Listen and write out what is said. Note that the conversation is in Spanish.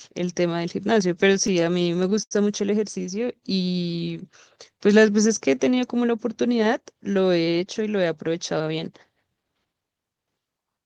el tema del gimnasio, pero sí, a mí me gusta mucho el ejercicio y pues las veces que he tenido como la oportunidad, lo he hecho y lo he aprovechado bien.